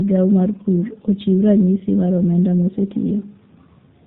migao mar pur ochiu ranyisi mar omenda mosetiyo